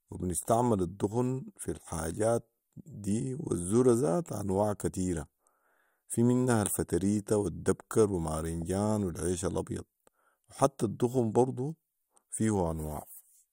وبنستعمل الدخن في الحاجات دي والزره زاتها انواع كتيره ،في منها الفتريته والدبكر ومارنجان والعيش الابيض وحتي الدخن برضو فيه انواع